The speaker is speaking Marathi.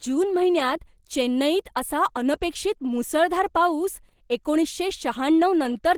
जून महिन्यात चेन्नईत असा अनपेक्षित मुसळधार पाऊस एकोणीसशे शहाण्णव नंतर